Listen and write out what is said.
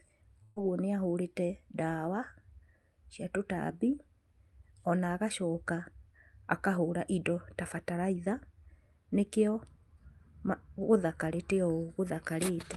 kuoguo nĩahũrĩte ndawa cia tũtambi, ona agacoka akahũra indo ta bataraitha nĩkĩo gũthakarĩte ũũ gũthakarĩte.